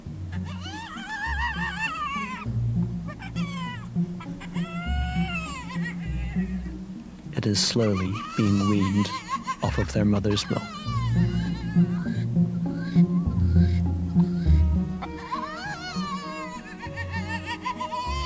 It is slowly being weaned off of their mother's milk.